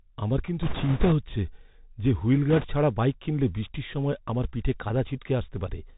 আমার কিন্তু চিন্তা হচ্ছে যে, হুইল গার্ড ছাড়া বাইক কিনলে বৃষ্টির সময় আমার পিঠে কাদা ছিটকে আসতে পারে।